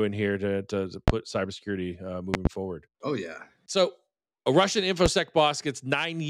here to to, to put cybersecurity uh, moving forward. Oh yeah. So a Russian infosec boss gets nine